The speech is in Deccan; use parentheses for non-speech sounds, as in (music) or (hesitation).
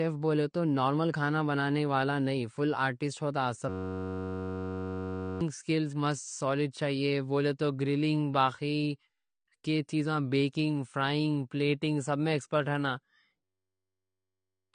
شیف بولے (hesitation) تو نارمل کھانا بنانے والا نہیں، فل آرٹسٹ ہوتا۔ سب سکلز مست سولیڈ چاہیے، بولے تو گرلنگ، باقی کے چیزوں، بیکنگ، فرائنگ، پلیٹنگ سب میں ایکسپرٹ ہیں۔